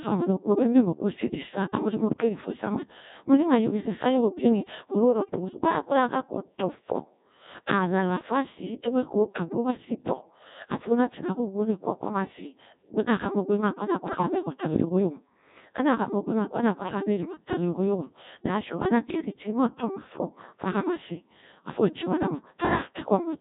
ozum mahn okwo omembi moh koh si iddik sah amoh zimoh kehri foh saman moh ni ayo iddihk si sah obienghy moh roroh tohk igbaha akoh toh foh aza ra fu si owe kohwp abowa si kpor afonah achina ho wohi kwo kah ma sibi nnah hamo gbe mah hameh hoht taro oyoh anah hama moh ogbe anah hama erima tarah oyoh duh showp akari chen moh toh mah foh fah hama si afoh ojiwo nangho tarah okhumo